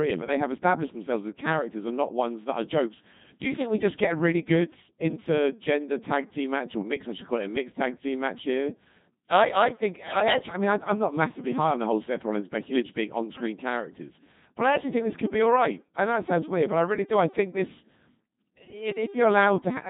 Maria, but they have established themselves as characters and not ones that are jokes. Do you think we just get really good into gender tag team match or mix? I should call it a mixed tag team match here. I, I think I actually I mean I, am not massively high on the whole Seth Rollins Becky Lynch being on screen characters, but I actually think this could be all right. I know it sounds weird, but I really do. I think this if if you're allowed to, ha- I